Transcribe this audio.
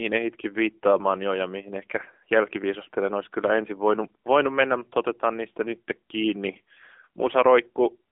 mihin ehitkin viittaamaan jo ja mihin ehkä jälkiviisastelen olisi kyllä ensin voinut, voinut mennä, mutta otetaan niistä nyt kiinni. Musa roikku,